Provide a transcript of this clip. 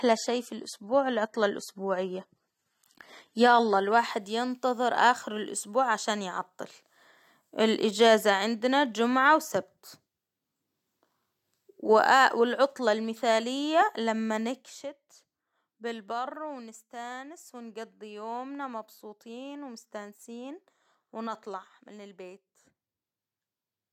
أحلى شيء في الإسبوع العطلة الاسبوعية، يا الله الواحد ينتظر آخر الإسبوع عشان يعطل، الإجازة عندنا جمعة وسبت، والعطلة المثالية لما نكشت بالبر، ونستأنس ونقضي يومنا ومستأنسين ونطلع من البيت.